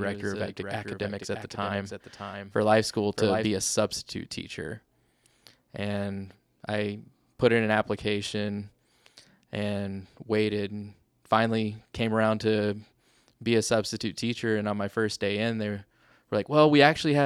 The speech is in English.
he was a director of ac- academics at the time for life school to be a substitute teacher. And I put in an application and waited and finally came around to be a substitute teacher. And on my first day in, there were like, well, we actually had